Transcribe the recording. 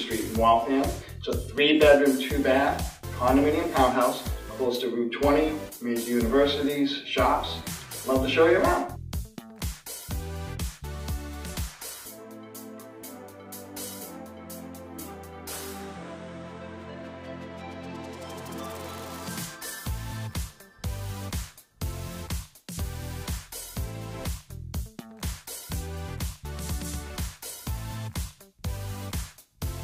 Street in Waltham. It's a three-bedroom, two-bath condominium townhouse close to Route 20, major universities, shops. Love to show you around.